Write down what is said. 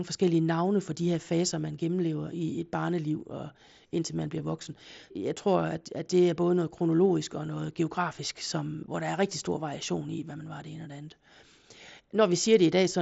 forskellige navne for de her faser, man gennemlever i et barneliv, og indtil man bliver voksen. Jeg tror, at, at det er både noget kronologisk og noget geografisk, som, hvor der er rigtig stor variation i, hvad man var det ene og det andet. Når vi siger det i dag sådan